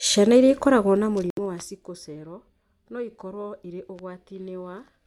Ciana iria ikoragwo na mũrimũ wa sickle cell no ikorũo irĩ ũgwati-inĩ wa